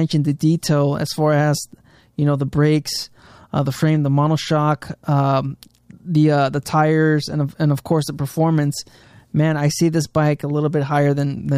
to detail as far as, you know, the brakes, uh, the frame, the monoshock, um, the uh, the tires, and of, and of course the performance, man, I see this bike a little bit higher than than